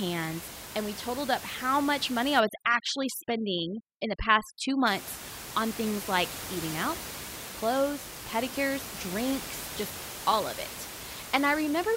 hands, and we totaled up how much money I was actually spending in the past two months on things like eating out, clothes, pedicures, drinks, just all of it. And I remember